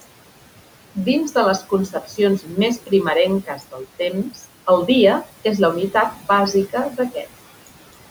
Dins de les concepcions més primerenques del temps el dia és la unitat bàsica d'aquest.